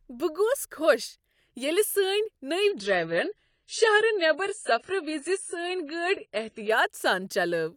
بہ گوس خوش ییٚلہ سٲنۍ نٔوۍ ڈرایورن شہرٕ نیبر سفرٕ وز سٲنۍ گٲڑۍ احتیاط سان چلٲو۔